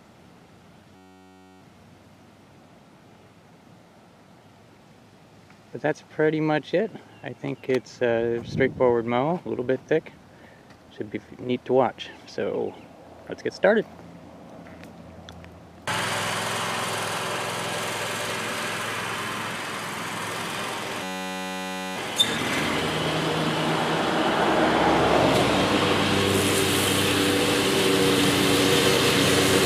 But that's pretty much it. I think it's a straightforward mow, a little bit thick. Should be neat to watch. So let's get started.